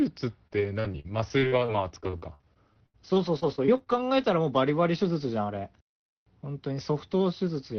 術って何麻酔はまあ使うか。そうそうそうそう。よく考えたらもうバリバリ手術じゃん、あれ。本当にソフト手術